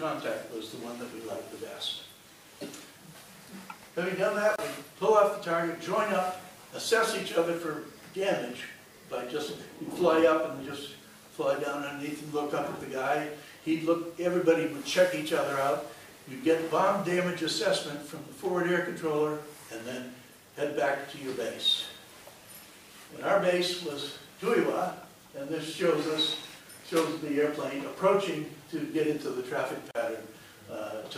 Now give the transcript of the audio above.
Contact was the one that we liked the best. Having done that, we pull off the target, join up, assess each other for damage by just, fly up and just fly down underneath and look up at the guy. He'd look, everybody would check each other out you get bomb damage assessment from the forward air controller and then head back to your base. When our base was Tuy Hoa, and this shows us, shows the airplane approaching to get into the traffic pattern uh, to